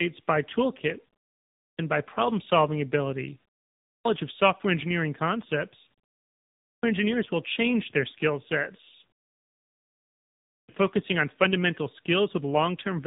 by toolkit than by problem solving ability knowledge of software engineering concepts, engineers will change their skill sets. focusing on fundamental skills with long term